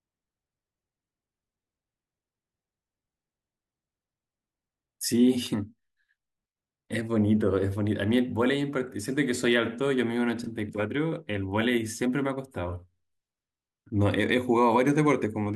Sí, Es bonito, es bonito. A mí el vóley en particular, siento que soy alto, yo mido en 84, el vóley siempre me ha costado. No, he, he jugado varios deportes, como